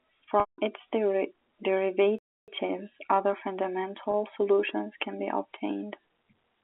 From its derivatives other fundamental solutions can be obtained.